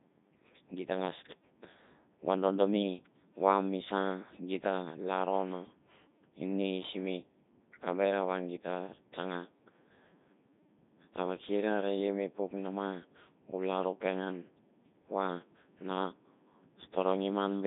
gi tangas vodondome va misa git ta lalron ini simi kamber va git ta tsanga. Tavaker are ia puk nama u lalro pengan va na storongim ngan